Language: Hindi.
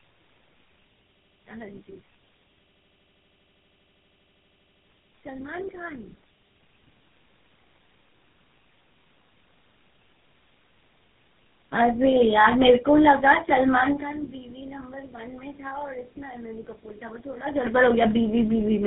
हाँ जी सलमान खान अरे यार मेरे को लगा सलमान खान बीवी नंबर वन में था और इसमें अनिल कपूर था वो थोड़ा गड़बड़ हो गया बीवी बीवी